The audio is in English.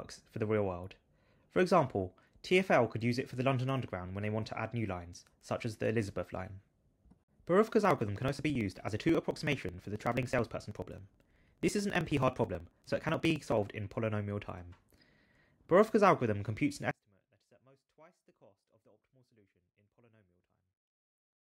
for the real world. For example, TfL could use it for the London Underground when they want to add new lines, such as the Elizabeth line. Borůvka's algorithm can also be used as a 2 approximation for the travelling salesperson problem. This is an NP hard problem, so it cannot be solved in polynomial time. Borůvka's algorithm computes an estimate that is at most twice the cost of the optimal solution in polynomial time.